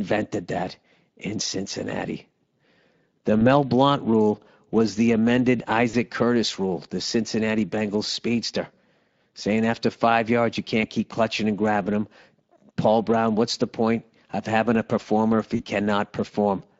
invented that in Cincinnati. The Mel Blount rule was the amended Isaac Curtis rule, the Cincinnati Bengals speedster, saying after five yards, you can't keep clutching and grabbing them. Paul Brown, what's the point of having a performer if he cannot perform?